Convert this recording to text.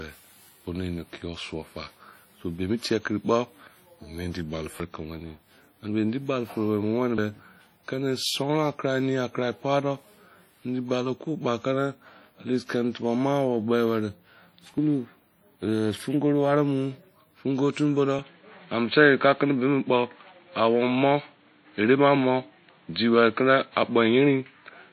be bone ene kio suo fa so bemi tie kiri kpo emeni endi gbali fere ke weniei anie beh endi gbali fere be emu weni beh keni sonra kurai neingha kurai pua doh endi gbali okubo kpo akene at least keni tubo ma awou wari omu fun gov timi bo duo and bise ye kakine bemi kpo a wou mini mou erema mou diweri kene akpo be eyerein